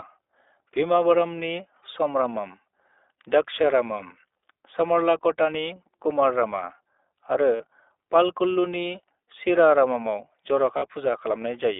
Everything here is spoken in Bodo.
भीमावरमनि सोमरामम, द्रक्षरामम, समरलाकोटानि कुमाररामा आरो पालकोल्लूनि क्षीररामआव जर'खा पूजा खालामनाय जायो।